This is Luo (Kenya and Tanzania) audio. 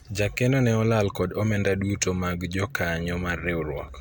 jakeno ne olal kod omenda duto mag jokanyo mar riwruok